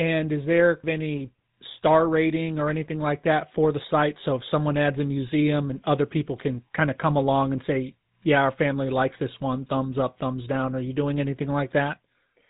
And is there any star rating or anything like that for the site? So if someone adds a museum and other people can kind of come along and say, yeah, our family likes this one, thumbs up, thumbs down. Are you doing anything like that?